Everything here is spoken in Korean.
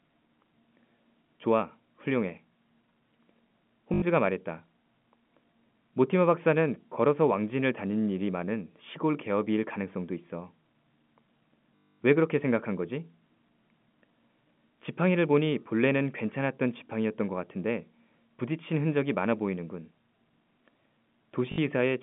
좋아, 훌륭해. 홈즈가 말했다. 모티머 박사는 걸어서 왕진을 다닌 일이 많은 시골 개업일 가능성도 있어. 왜 그렇게 생각한 거지? 지팡이를 보니 본래는 괜찮았던 지팡이였던 것 같은데 부딪힌 흔적이 많아 보이는군. 도시이사의